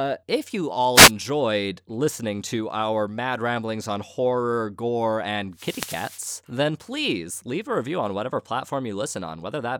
if you all enjoyed listening to our mad ramblings on horror, gore, and kitty cats, then please leave a review on whatever platform you listen on, whether that